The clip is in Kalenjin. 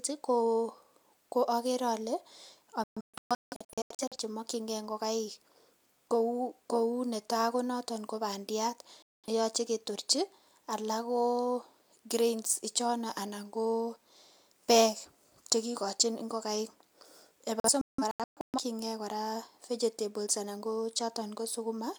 okere ole omitwogik cheterter chemokyingee ingokaik, kou netai konoton kobandiat neyoche ketorji, alak koo grains ichono anan ko bek chekikochin ingokaik, nebo somok koraa komokchingee vegetables anan ko choton ko sukuma